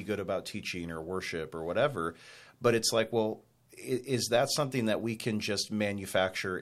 good about teaching or worship or whatever, but it's like well is that something that we can just manufacture